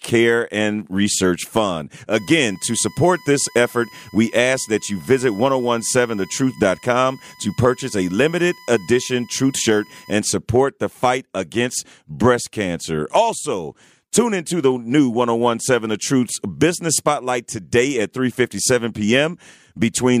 Care and Research Fund. Again, to support this effort, we ask that you visit 1017thetruth.com to purchase a limited edition Truth shirt and support the fight against breast cancer. Also, Tune into the new 1017 The Truth's Business Spotlight today at 3.57 p.m. between